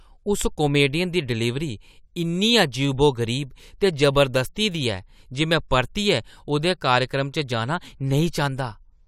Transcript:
उस कामेडियन दी डलीवरी इन्नी अजीबो-गरीब ते जबरदस्ती दी ऐ जे में परतियै उʼदे कार्यक्रम च जाना नेईं चांह्‌दा।